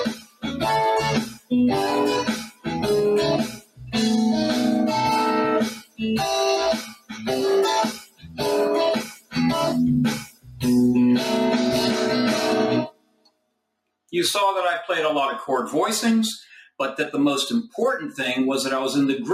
You saw that I played a lot of chord voicings, but that the most important thing was that I was in the